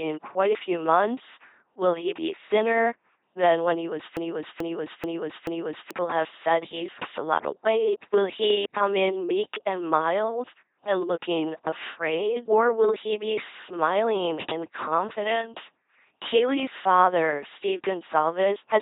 in quite a few months. Will he be thinner? than when he was first people have said he's lost a lot of weight. Will he come in meek and mild and looking afraid? Or will he be smiling and confident? Kaylee's father, Steve Goncalves, has